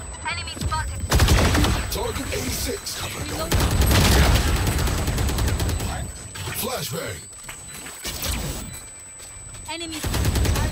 spotted. Target 86. Cover going. Flashbang. Enemy.